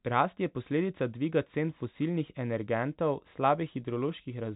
Rast je posledica dviga cen fosilnih energentov, slabih hidroloških